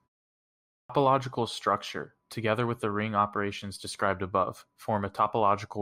topological structure, together with the ring operations described above, form a topological